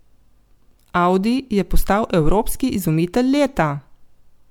Audi je postal evropski izumitelj leta.